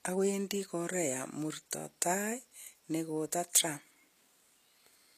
Awendi Korea murto taii negoto Trump.